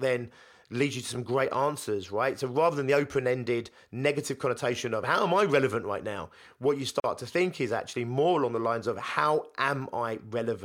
then leads you to some great answers, right? So rather than the open ended negative connotation of how am I relevant right now, what you start to think is actually more along the lines of how am I relevant